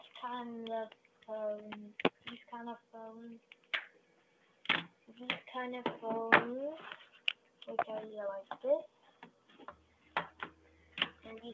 kind of phones, these kind of phones, these kind of phones they carry it like this. And these